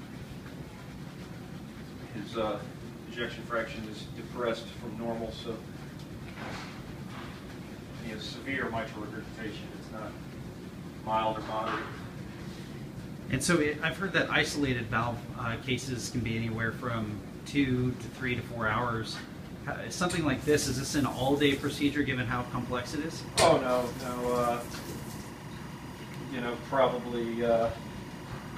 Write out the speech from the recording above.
and his uh, ejection fraction is depressed from normal, so he has severe mitral regurgitation. It's not mild or moderate. And so it, I've heard that isolated valve uh, cases can be anywhere from two to three to four hours. something like this, is this an all-day procedure given how complex it is? Oh, no, no. Uh, you know, probably uh,